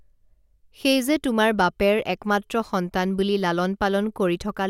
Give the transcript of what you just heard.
সেই যে তোমাৰ বাপেৰ একমাএ সন্তান বুলি লালন পালন কৰি থকা